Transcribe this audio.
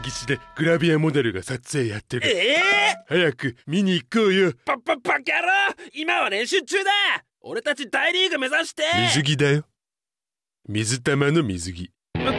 岸でグラビアモデルが撮影やってるええー、早く見に行こうよパパパキャロ今は練習中だ俺たち大リーグ目指して水着だよ水玉の水着向